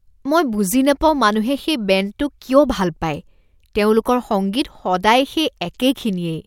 মই বুজি নাপাওঁ মানুহে সেই বেণ্ডটো কিয় ভাল পায়। তেওঁলোকৰ সংগীত সদায় সেই একেখিনিয়েই ।